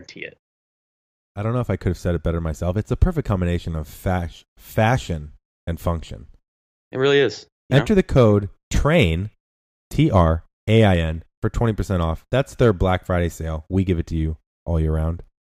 it. I don't know if I could have said it better myself. It's a perfect combination of fas- fashion and function. It really is. Enter know? the code Train, T R A I N, for 20% off. That's their Black Friday sale. We give it to you all year round.